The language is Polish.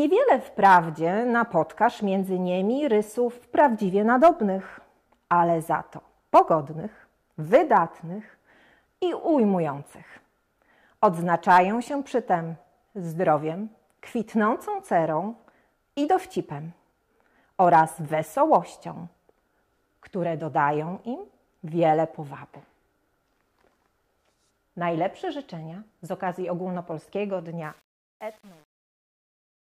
Niewiele wprawdzie napotkasz między nimi rysów prawdziwie nadobnych, ale za to pogodnych, wydatnych i ujmujących. Odznaczają się przy tym zdrowiem, kwitnącą cerą i dowcipem oraz wesołością, które dodają im wiele powabu. Najlepsze życzenia z okazji Ogólnopolskiego Dnia etnologii, etnografii